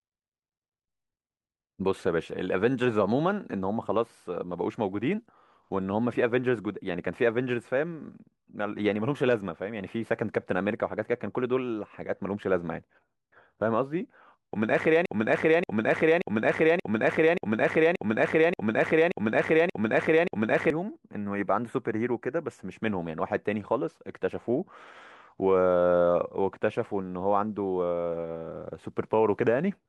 بص يا باشا الافنجرز عموما ان هم خلاص ما بقوش موجودين وان هم في افنجرز جد... يعني كان في افنجرز فاهم مال- يعني ما لهمش لازمه فاهم يعني في سكند كابتن امريكا وحاجات كده كان كل دول حاجات ما لهمش لازمه يعني فاهم قصدي ومن الاخر يعني فيهم انه يبقى عنده سوبر هيرو كده بس مش منهم يعني واحد تاني خالص اكتشفوه و... واكتشفوا ان هو عنده آه، سوبر باور وكده يعني